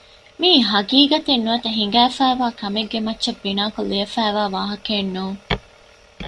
މީ ހަގީގަތެއް ނުވަތަ ހިނގައިފައިވާ ކަމެއްގެ މައްޗަށް ބިނާކޮށް ލިޔެވިފައިވާ ވާހަކައެއް ނޫން